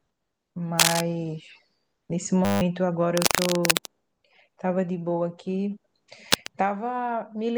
mas nesse momento agora eu tô, tava de boa aqui, tava me